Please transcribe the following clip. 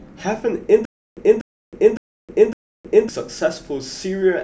have an successful serial